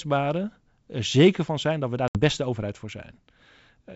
kwetsbaren er zeker van zijn dat we daar beste overheid voor zijn?